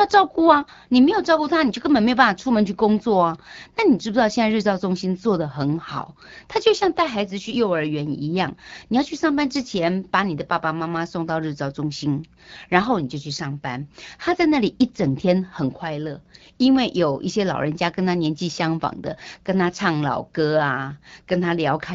要照顾啊，你没有照顾他，你就根本没有办法出门去工作啊。那你知不知道现在日照中心做的很好？他就像带孩子去幼儿园一样，你要去上班之前，把你的爸爸妈妈送到日照中心，然后你就去上班。他在那里一整天很快乐，因为有一些老人家跟他年纪相仿的，跟他唱老歌啊，跟他聊开